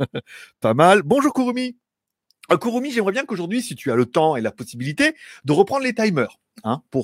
pas mal. Bonjour Kurumi. Kurumi, j'aimerais bien qu'aujourd'hui, si tu as le temps et la possibilité, de reprendre les timers hein, pour